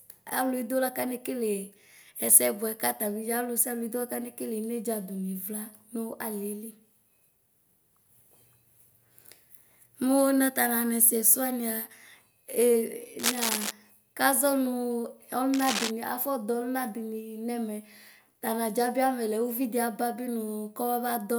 avɔ duɖa kanekɛkɛ ɛsɛbɛ katani aluʃialu dula kanekɛkɛ inɛdzra nivla nu alibi. Mui ntananɛsɛsuania ɛɛ naa kɔɔ nuu sɩnadi afɔloʋna dinɛ nɛmɛ. tanadzahiame lɛ uridiahiɛhi nuu ɛ kɔbaduɛdzinadi